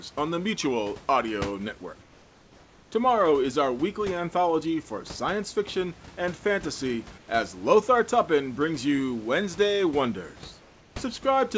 on the Mutual Audio Network. Tomorrow is our weekly anthology for science fiction and fantasy as Lothar Tuppan brings you Wednesday Wonders. Subscribe to